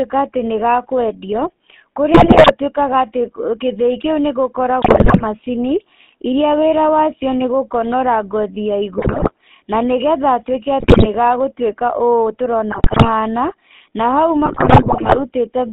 atĩ nĩgakwendio, kũrĩa nĩgatuĩkaga atĩ gĩthiĩ kĩu nĩgũkoragwo na macini, iria wĩra wacio nĩgũkonora ngothi ya igũrũ, na nĩgetha gatuĩke atĩ nĩgagũtuĩka ũũ tũrona kahana, na hau makoragwo marutĩte